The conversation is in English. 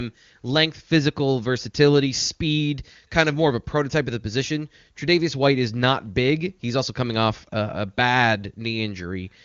Length, physical versatility, speed, kind of more of a prototype of the position. Tre'Davious White is not big. He's also coming off a, a bad knee injury,